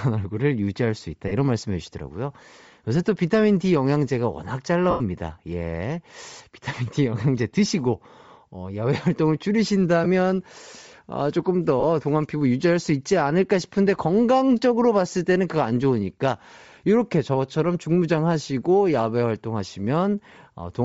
얼굴을 유지할 수 있다. 이런 말씀해 주시더라고요. 요새 또 비타민 D 영양제가 워낙 잘 나옵니다. 예. 비타민 D 영양제 드시고 어, 야외 활동을 줄이신다면 어, 조금 더 동안 피부 유지할 수 있지 않을까 싶은데 건강적으로 봤을 때는 그거 안 좋으니까 이렇게 저처럼 중무장 하시고 야외 활동하시면 어,